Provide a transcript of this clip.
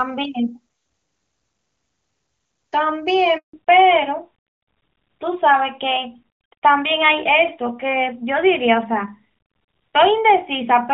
también, también, pero tú sabes que también hay esto que yo diría, o sea, estoy indecisa,